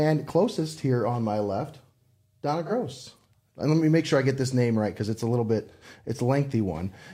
And closest here on my left, Donna Gross. And let me make sure I get this name right because it's a little bit, it's a lengthy one.